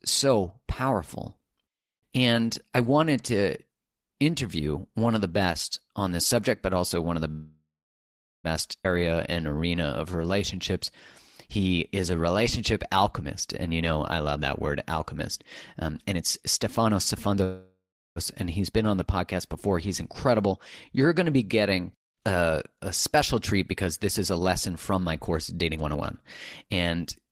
so powerful. And I wanted to interview one of the best on this subject, but also one of the best area and arena of relationships. He is a relationship alchemist, and you know I love that word, alchemist. Um, and it's Stefanos Sifandos, and he's been on the podcast before. He's incredible. You're going to be getting a, a special treat because this is a lesson from my course, Dating 101. And